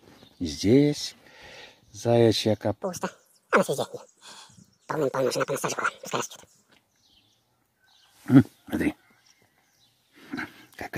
Здесь заячья капуста. А у нас везде полным-полно жена понасаживала. Пускай растет. Смотри. Какая